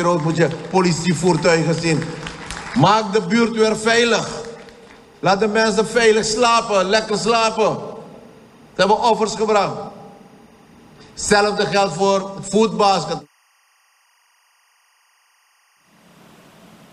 moet je politievoertuigen zien. Maak de buurt weer veilig. Laat de mensen veilig slapen, lekker slapen. Ze hebben offers gebracht. Hetzelfde geldt voor voetbasket.